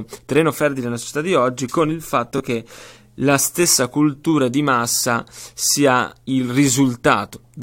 terreno fertile nella società di oggi con il fatto che la stessa cultura di massa sia il risultato della